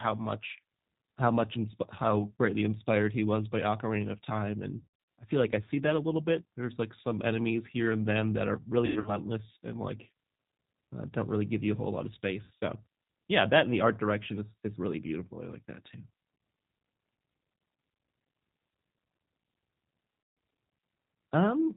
how much how much insp- how greatly inspired he was by Ocarina of Time and I feel like I see that a little bit. There's like some enemies here and then that are really relentless and like uh, don't really give you a whole lot of space. So yeah, that and the art direction is is really beautiful. I like that too. Um,